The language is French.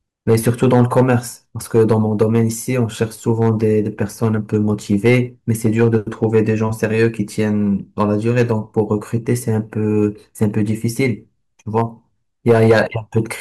mais surtout dans le commerce. Parce que dans mon domaine ici, on cherche souvent des, des personnes un peu motivées, mais c'est dur de trouver des gens sérieux qui tiennent dans la durée. Donc, pour recruter, c'est un peu, c'est un peu difficile, tu vois. Il y a, il y a, il y a un peu de